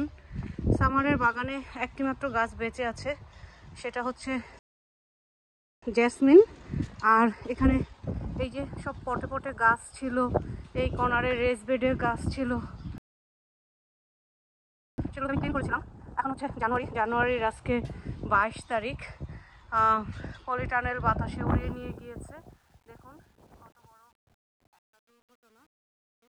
সামারের বাগানে একটিমাত্র গাছ বেঁচে আছে সেটা হচ্ছে জ্যাসমিন আর এখানে এই যে সব পটে পটে গাছ ছিল এই কর্নারে রেস বেডের গাছ ছিল সেগুলোকে আমি ক্লিন করেছিলাম এখন হচ্ছে জানুয়ারি জানুয়ারির আজকে বাইশ তারিখ পলিটানেল বাতাসে উড়িয়ে নিয়ে গিয়েছে দেখুন কত বড় একটা দুর্ঘটনা এই পলিটানেলটা